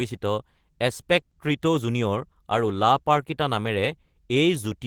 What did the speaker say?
পৰিচিত এস্পেকট্ৰিটো জুনিয়ৰ আৰু লা পাৰ্কিতা নামেৰে এই